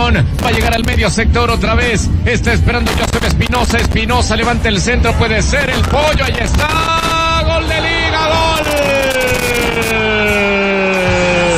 balón. Va a llegar al medio sector otra vez. Está esperando Joseph Espinosa. Espinosa levanta el centro. Puede ser el Pollo. Ahí está.